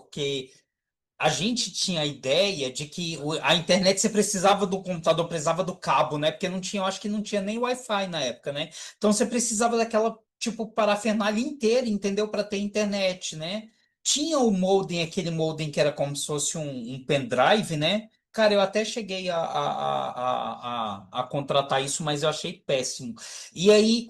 Porque a gente tinha a ideia de que o- a internet você precisava do computador, precisava do cabo, né? Porque não tinha, eu acho que não tinha nem Wi-Fi na época, né? Então você precisava daquela, tipo, parafernália inteira, entendeu? Para ter internet, né? Tinha o modem, aquele modem que era como se fosse um, um pendrive, né? Cara, eu até cheguei a, a, a, a, a a contratar isso, mas eu achei péssimo. E aí,